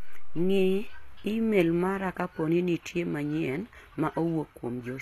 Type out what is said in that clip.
Ng'i imel mara kaponi nitie manyien ma owuok kuom